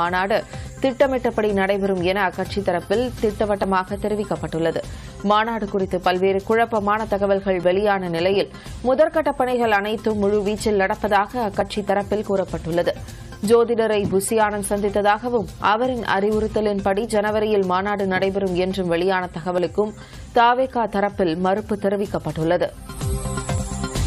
மாநாடு திட்டமிட்டபடி நடைபெறும் என அக்கட்சி தரப்பில் திட்டவட்டமாக தெரிவிக்கப்பட்டுள்ளது மாநாடு குறித்து பல்வேறு குழப்பமான தகவல்கள் வெளியான நிலையில் முதற்கட்ட பணிகள் அனைத்தும் முழுவீச்சில் நடப்பதாக அக்கட்சி தரப்பில் கூறப்பட்டுள்ளது ஜோதிடரை புசியானந்த் சந்தித்ததாகவும் அவரின் அறிவுறுத்தலின்படி ஜனவரியில் மாநாடு நடைபெறும் என்றும் வெளியான தகவலுக்கும் தாவேகா தரப்பில் மறுப்பு தெரிவிக்கப்பட்டுள்ளது